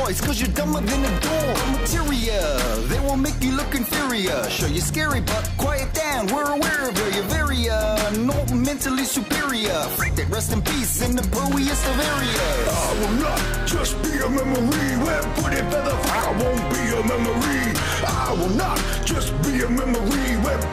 why, it's cause you're dumber than a door. Materia, they will make you look inferior. Sure, you're scary, but quiet down, we're aware of her. You're very, uh, not mentally superior. Freak that, rest in peace in the booiest of areas. I will not a memory Where pretty feather I won't be a memory I will not just be a memory Where